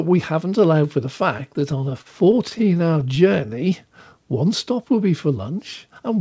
we haven't allowed for the fact that on a 14 hour journey, one stop will be for lunch and